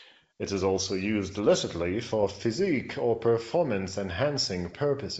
It is also used illicitly for physique- or performance-enhancing purposes